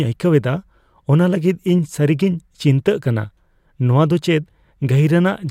ᱟᱹᱭᱠᱟᱹᱣᱮᱫᱟ ᱚᱱᱟ ᱞᱟᱹᱜᱤᱫ ᱤᱧ ᱥᱟᱹᱨᱤᱜᱤᱧ ᱪᱤᱱᱛᱟᱹᱜ ᱠᱟᱱᱟ ᱾ ᱱᱚᱣᱟ ᱫᱚ ᱪᱮᱫ ᱜᱟᱹᱦᱤᱨᱟᱱᱟᱜ